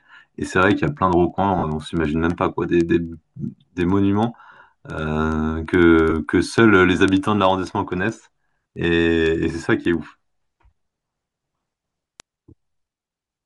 Et c'est vrai qu'il y a plein de recoins. On, on s'imagine même pas quoi, des, des, des monuments euh, que que seuls les habitants de l'arrondissement connaissent. Et, et c'est ça qui est ouf.